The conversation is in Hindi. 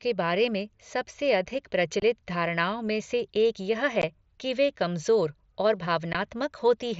के बारे में सबसे अधिक प्रचलित धारणाओं में से एक यह है कि वे कमजोर और भावनात्मक होती